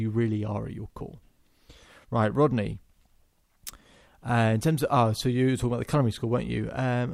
really are at your core. Right, Rodney, uh, in terms of ah, oh, so you were talking about the culinary school, weren't you? Um,